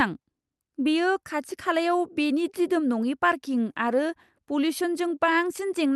बेयो खाथि खालायाव बेनि दिदोम नङि पार्किं आरो पल्युसनजों बांसिन